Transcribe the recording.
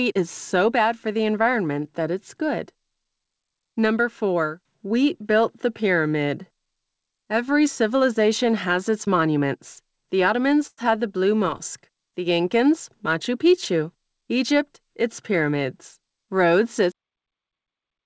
is so bad for the environment that it's good. Number 4. Wheat built the pyramid. Every civilization has its monuments. The Ottomans had the Blue Mosque, the Incans, Machu Picchu, Egypt, its pyramids, Rhodes, its